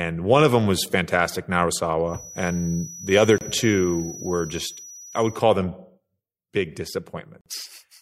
And one of them was fantastic, Narisawa. And the other two were just, I would call them big disappointments.